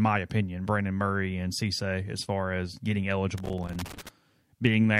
my opinion. Brandon Murray and Cisse as far as getting eligible and being